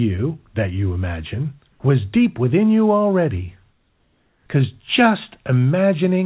you that you imagine was deep within you already. Because just imagining